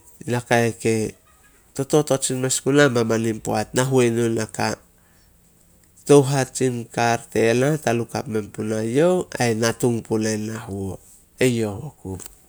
naka kei totot sin mes guna maman in poat. Na huenu naka, tou hatsin kar tena tanukap me punai youh ai natung puna i na huo. Eyouh oku.